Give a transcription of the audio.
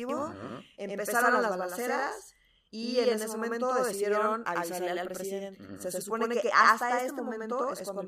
empezaron las balaceras y en ese momento decidieron avisarle al presidente. Se supone que hasta este momento es cuando el